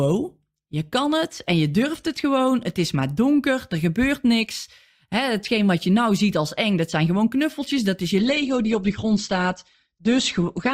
Bo, je kan het en je durft het gewoon. Het is maar donker, er gebeurt niks. Hè, hetgeen wat je nou ziet als eng, dat zijn gewoon knuffeltjes. Dat is je Lego die op de grond staat. Dus ga